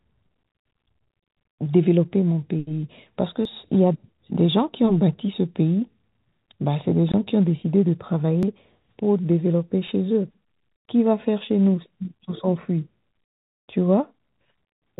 développer mon pays. Parce que s- il y a des gens qui ont bâti ce pays. Bah, c'est des gens qui ont décidé de travailler pour développer chez eux. qui va faire chez nous si tout s'enfuit, tu vois?